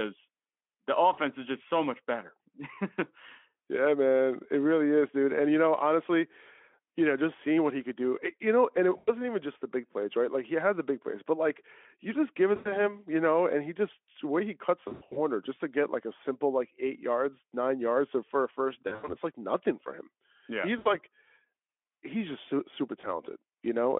because the offense is just so much better. yeah, man. It really is, dude. And you know, honestly, you know, just seeing what he could do, it, you know, and it wasn't even just the big plays, right? Like he had the big plays, but like you just give it him, you know, and he just the way he cuts the corner just to get like a simple like eight yards, nine yards for a first down, it's like nothing for him. Yeah, he's like he's just su- super talented, you know,